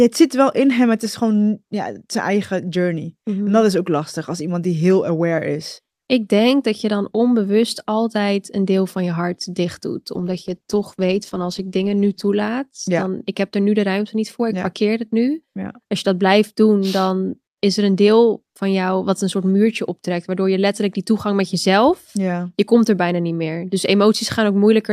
het zit wel in hem. Het is gewoon ja, zijn eigen journey. Mhm. En dat is ook lastig als iemand die heel aware is. Ik denk dat je dan onbewust altijd een deel van je hart dicht doet. Omdat je toch weet van als ik dingen nu toelaat, dan ik heb er nu de ruimte niet voor. Ik parkeer het nu. Als je dat blijft doen, dan is er een deel van jou wat een soort muurtje optrekt, waardoor je letterlijk die toegang met jezelf, ja. je komt er bijna niet meer. Dus emoties gaan ook moeilijker